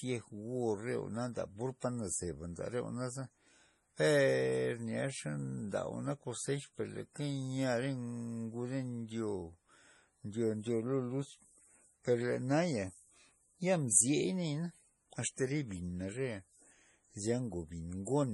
yej go re jwa'na nda purta re nazeba nda re jwa'naza, peer nya xe nda jwa'na kozex per leka nya re nguda ndyo- ndyo- ndyo lo luz, perle naya ya mziey na asta re bina re zya ngobin ngon